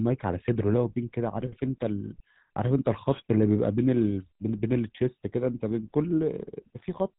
المايك على صدره لو بين كده عارف انت ال... عارف انت الخط اللي بيبقى بين ال... بين, بين التشيست كده انت بين كل في خط